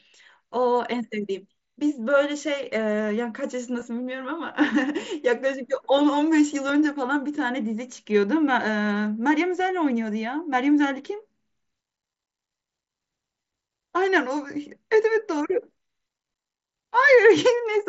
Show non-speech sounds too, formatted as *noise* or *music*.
O en sevdiğim. Biz böyle şey e, yani kaç yaşındasın bilmiyorum ama *laughs* yaklaşık bir 10-15 yıl önce falan bir tane dizi çıkıyordu. Ma- e, Meryem Üzer'le oynuyordu ya. Meryem Üzer'li kim? Aynen o. Evet evet doğru. Hayır *laughs* neyse